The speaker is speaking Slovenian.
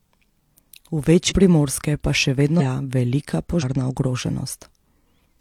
V večjem Primorske pa še vedno velja velika požarna ogroženost.